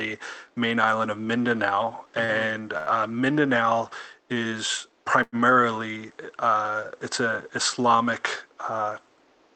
the main island of Mindanao. Mm-hmm. And uh, Mindanao is primarily uh, it's a Islamic uh,